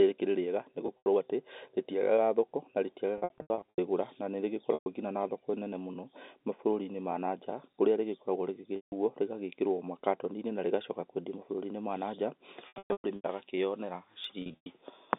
rĩrĩ rĩkĩrĩ rĩega nĩgũkorwo atĩ rĩtiagaga thoko na rĩtiagaga andũ a kũrĩgũra na nĩ rĩgĩkorwo nginya na thoko nene mũno mabũrũri-inĩ ma nanja kũrĩa rĩgĩkoragwo rĩgĩ tuo rĩgagĩkĩrwo magatoni-inĩ na rĩgacoka kwendĩo mabũrũri-inĩ ma nanjaa nake mũrĩmĩ agakĩonera ciringi.